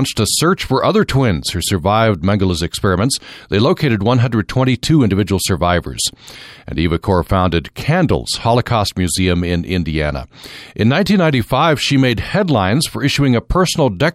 launched a search for other twins who survived Mengele's experiments. They located 122 individual survivors. And Eva Kor founded Candles Holocaust Museum in Indiana. In 1995, she made headlines for issuing a personal